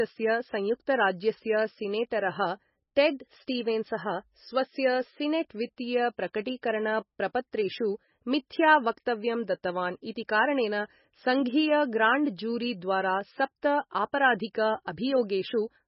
संयुक्तराज्यस्य सिनेटरः टेड् स्टीवेन्सः स्वस्य सिनेट् वित्तीय प्रकटीकरण प्रपत्रेषु मिथ्या वक्तव्यं दत्तवान् इति कारणेन संघीय ग्राण्ड जूरी द्वारा सप्त आपराधिक अभियोगेषु